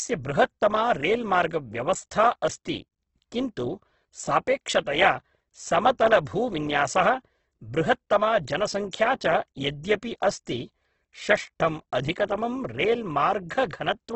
बृहत्तमा रेल्मार्गव्यवस्था अस्ति किन्तु सापेक्षतया, समतलभूविन्यासः, बृहत्तमा जनसंख्या च यद्यपि अस्ति, षष्ठं अधिकतमं रेल्मार्गघनत्वम्